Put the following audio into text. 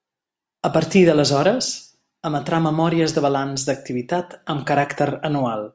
A partir d'aleshores, emetrà memòries de balanç d'activitat amb caràcter anual.